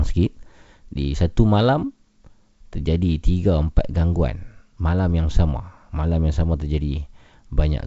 sikit. Di satu malam terjadi 3 4 gangguan malam yang sama. Malam yang sama terjadi banyak